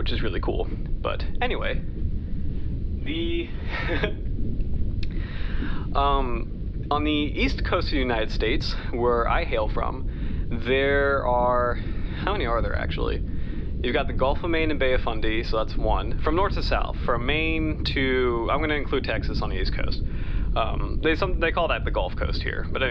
which is really cool. But anyway, the. um, on the east coast of the United States, where I hail from, there are. How many are there actually? You've got the Gulf of Maine and Bay of Fundy, so that's one. From north to south, from Maine to I'm going to include Texas on the east coast. Um, they some, they call that the Gulf Coast here, but